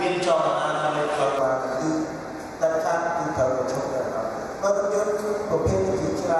មានចលនានៅក្នុងបានគឺតែខាត់គឺត្រូវប្រឈមតែម្ដងបើរថយន្តប្រភេទជាច្រើ